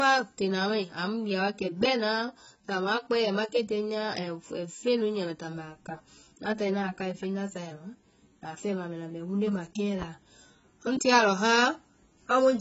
bá tenaã mai, a ŋ bia wa kɛ bɛnaa, samaã a kpɛe ai maketi nyia, ai feŋɛ nu nyia mbɛ táa mbɛ a ka, ŋna tae ŋna a kae feŋ a sae a ma, mbɛ a fɛma mbɛ na wonde ma keŋɛ laa. Ŋ tia a lɔ hãa amu ŋ